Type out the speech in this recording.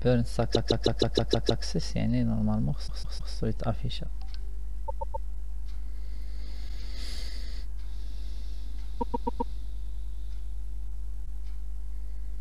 بيرن آه، ساكسيس يعني نورمالمون خصو يتافيشا